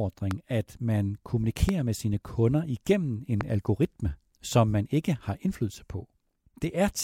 udfordring, at man kommunikerer med sine kunder igennem en algoritme, som man ikke har indflydelse på. Det er